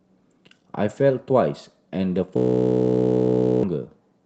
I felt twice and the first stronger